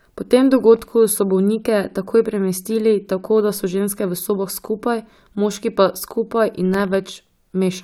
Po tem dogodku so bolnike takoj premestili, tako da so ženske v sobah skupaj, moški pa skupaj, in ne več